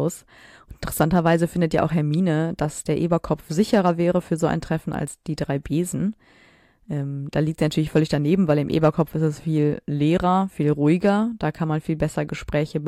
aus. Interessanterweise findet ja auch Hermine, dass der Eberkopf sicherer wäre für so ein Treffen als die drei Besen. Ähm, da liegt sie natürlich völlig daneben, weil im Eberkopf ist es viel leerer, viel ruhiger. Da kann man viel besser Gespräche